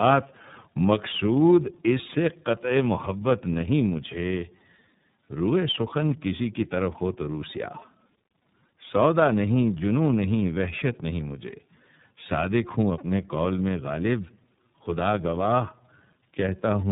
بات مقصود اس سے قطع محبت نہیں مجھے روئے سخن کسی کی طرف ہو تو روسیا سودا نہیں جنوں نہیں وحشت نہیں مجھے صادق ہوں اپنے کال میں غالب خدا گواہ کہتا ہوں